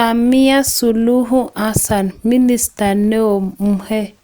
Samia suluhu hassan ,minister neo mhe